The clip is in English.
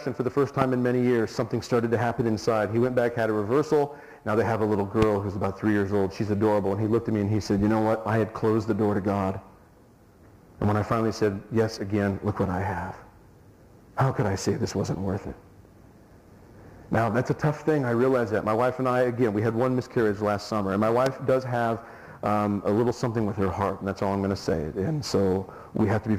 for the first time in many years. Something started to happen inside. He went back, had a reversal. Now they have a little girl who's about three years old. She's adorable. And he looked at me and he said, you know what? I had closed the door to God. And when I finally said, yes, again, look what I have. How could I say this wasn't worth it? Now, that's a tough thing. I realize that. My wife and I, again, we had one miscarriage last summer. And my wife does have um, a little something with her heart, and that's all I'm going to say. And so we have to be